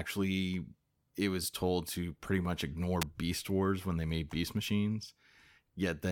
actually, it was told to pretty much ignore Beast Wars when they made Beast Machines. Yet then